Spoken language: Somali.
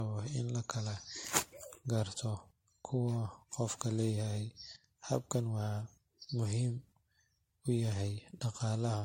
rabo in la kala garto kuwa qof leeyahay. Habkan waxa uu muhiim u yahay dhaqaalaha